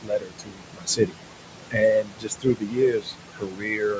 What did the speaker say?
letter to my city. And just through the years, career,